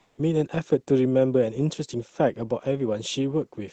made an effort to remember an interesting fact about everyone she worked